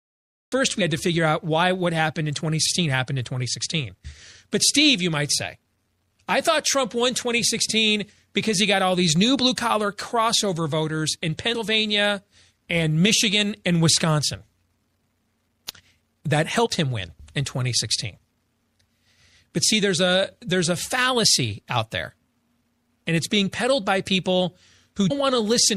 first, we had to figure out why what happened in 2016 happened in 2016. But, Steve, you might say, I thought Trump won 2016 because he got all these new blue collar crossover voters in Pennsylvania and Michigan and Wisconsin. That helped him win in 2016. But see, there's a there's a fallacy out there, and it's being peddled by people who don't want to listen